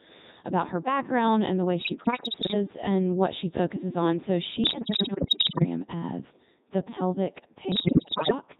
about her background and the way she practices and what she focuses on. So she is known on Instagram as the pelvic pain doc.